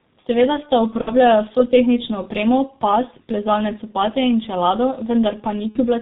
Seveda sta uporabljala vso tehnično opremo, pas, plezalne copate in čelado, vendar pa nič